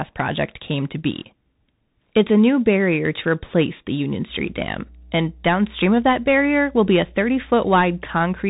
project came to be. It's a new barrier to replace the Union Street Dam, and downstream of that barrier will be a 30 foot wide concrete